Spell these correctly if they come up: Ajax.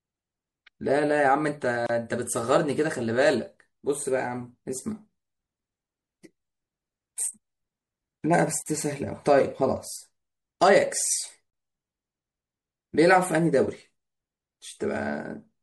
لا لا يا عم انت انت بتصغرني كده خلي بالك بص بقى يا عم اسمع لا بس ده سهل أوي طيب خلاص أياكس بيلعب في أنهي دوري؟ مش تبقى